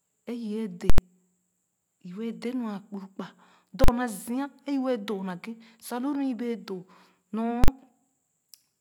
ee-yɛɛh dèè i iyɛn dɛɛ nua a kpurukpa dorna zia i wɛɛ doo naghe sa lu nu ee bee doo nor